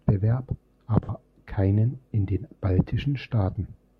Wettbewerb, aber keinen in den baltischen Staaten?